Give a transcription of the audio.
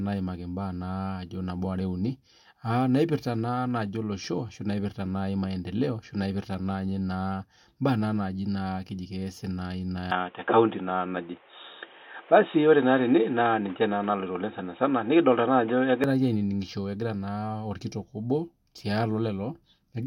ayimaki mbaa nabo are uni naipirta naaji olosho ashu naipirta naaji maendeleo ashu naipirta naaji mbaa naaji keasi tee county ore naa tene naa ninye naloito sanisana nikidolita naa Ajo kegirai aininigisho agira naa orkitok obo tiatua lelo egira